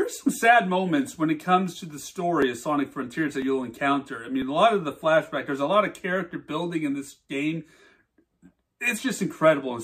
are some sad moments when it comes to the story of Sonic Frontiers that you'll encounter. I mean, a lot of the flashback, there's a lot of character building in this game. It's just incredible in